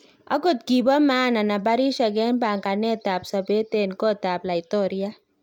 Akot kibo maana nambarisiek en panganet ab sobet en kotab laitoriat